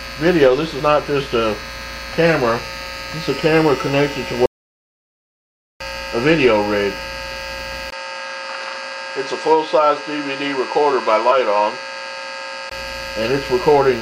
video, this is not just a camera, this is a camera connected to what a video rig. It's a full-size DVD recorder by Lite-On, and it's recording